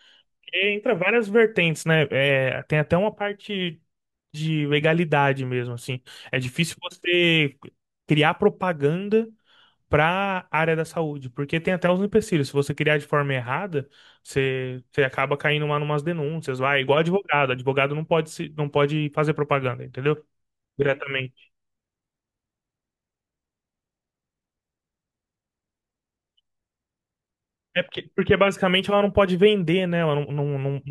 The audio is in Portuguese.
E entra várias vertentes, né? É, tem até uma parte de legalidade mesmo, assim. É difícil você criar propaganda para a área da saúde, porque tem até uns empecilhos. Se você criar de forma errada, você, você acaba caindo lá numas denúncias, vai, igual advogado. Advogado não pode se, não pode fazer propaganda, entendeu? Diretamente. É porque, porque basicamente ela não pode vender, né? Ela não, não, não,